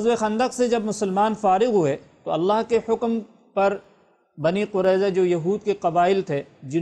غزو خندق سے جب مسلمان فارغ ہوئے تو اللہ کے حکم پر بنی قریضہ جو یہود کے قبائل تھے